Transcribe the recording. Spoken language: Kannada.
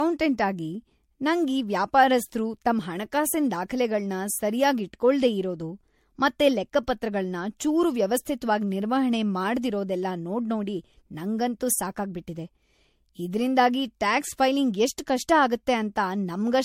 ಅಕೌಂಟೆಂಟ್ ಆಗಿ, ನಂಗ್ ಈ ವ್ಯಾಪಾರಸ್ಥ್ರು ತಮ್‌ ಹಣಕಾಸಿನ್ ದಾಖ್ಲೆಗಳ್ನ ಸರ್ಯಾಗಿಟ್ಕೊಳ್ದೇ‌ ಇರೋದು ಮತ್ತೆ ಲೆಕ್ಕಪತ್ರಗಳ್ನ ಚೂರೂ‌ ವ್ಯವಸ್ಥಿತ್ವಾಗ್ ನಿರ್ವಹಣೆ ಮಾಡ್ದಿರೋದೆಲ್ಲ ನೋಡ್ನೋಡಿ ನಂಗಂತೂ ಸಾಕಾಗ್ಬಿಟ್ಟಿದೆ.. ಇದ್ರಿಂದಾಗಿಟ್ಯಾಕ್ಸ್ ಫೈಲಿಂಗ್ ಎಷ್ಟ್‌ ಕಷ್ಟ ಆಗತ್ತೆ ಅಂತ ನಮ್ಗಷ್ಟೇ